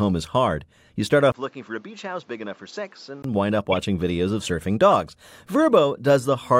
home is hard. You start off looking for a beach house big enough for six and wind up watching videos of surfing dogs. Verbo does the hard